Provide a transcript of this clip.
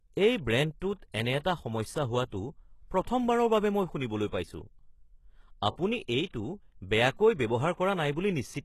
এই ব্ৰেণ্ডটোত এনে এটা সমস্যা হোৱাটো প্ৰথমবাৰৰ বাবে মই শুনিবলৈ পাইছো। আপুনি এইটো বেয়াকৈ ব্যৱহাৰ কৰা নাই বুলি নিশ্চিতনে?